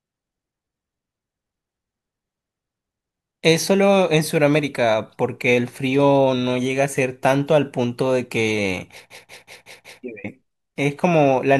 Es solo en Sudamérica, porque el frío no llega a ser tanto al punto de que... aguanieve. Es como la